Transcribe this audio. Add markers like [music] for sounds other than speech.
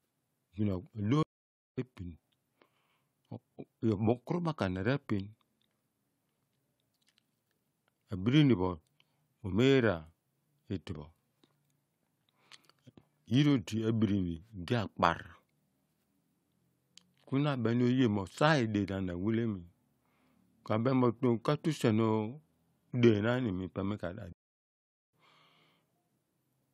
aloor [unintelligible] okuru baku na ra pin abiri ni pho omeera idipho yira odighi abiri ni di akpar ku na abeni oye mo sar edien pho ana awhile mi ka mem mo ka tu sien udee naa̱n imi ipe mi ka